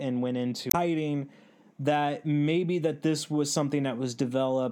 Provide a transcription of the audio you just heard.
and went into hiding, that maybe that this was something that was developed